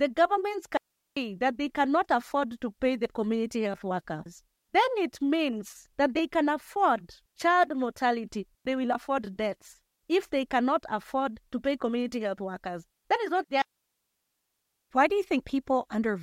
the governments can say that they cannot afford to pay the community health workers, then it means that they can afford child mortality, they will afford deaths. If they cannot afford to pay community health workers, that is what they are Why do you think people